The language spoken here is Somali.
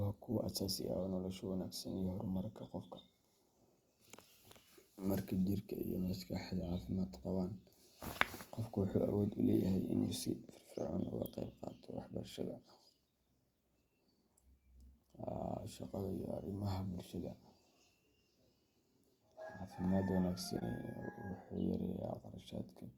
waa kuwo aasaasi u ah nolosha wanaagsan iyo horumarka qofka. Marka jirka iyo maskaxdu caafimaad qabaan, qofku wuxuu awood u leeyahay inuu si firfircoon uga qayb qaato waxbarashada, shaqada, iyo arrimaha bulshada. Caafimaad wanaagsani wuxuu yareeyaa kharashaadka